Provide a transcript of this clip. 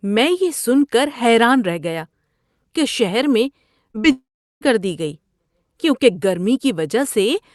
میں یہ سن کر حیران رہ گیا کہ شہر میں دی گئی کیونکہ گرمی کی وجہ سے